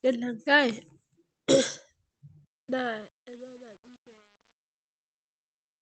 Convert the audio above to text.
ore enkae nakra nadung